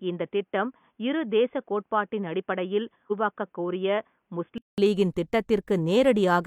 இந்தத் திட்டம் இரு தேசக் கோட்பாட்டின் அடிப்படையில் உருவாக்கக் கோரிய முஸ்லிம் லீக்கின் திட்டத்திற்கு நேரடியாக